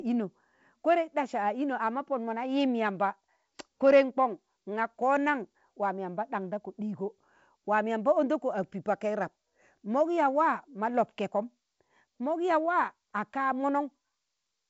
ino, korei ɗasa a ino amma pon mọ na yim yamba korein kọṇg ṇga ko naṇ nam yamba ɗaṇdakọ ɗigo, waam yamba undako ag pii pakai rab mọk yaa waa mo lop kẹkọm mok yaa waa agka monoṇ,